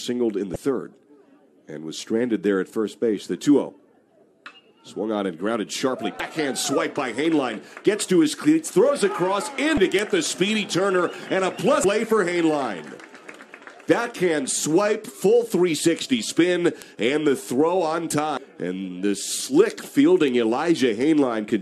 singled in the third, and was stranded there at first base. The 2 0. Swung on and grounded sharply. Backhand swipe by Hainline. Gets to his cleats, throws across in to get the speedy Turner, and a plus play for Hainline. Backhand swipe, full 360 spin, and the throw on time. And the slick fielding Elijah Hainline